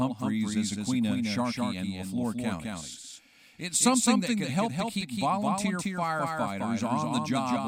Humphreys, Issaquena, Sharkey, and Leflore counties. It's something that could help to keep volunteer firefighters on the job